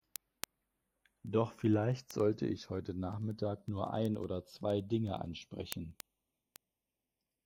Doch vielleicht sollte ich heute nachmittag nur ein oder zwei Dinge ansprechen.